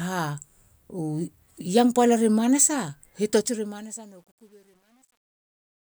taraha u yangpala ri manasa. hitots ri manasa no kukubei ri manasa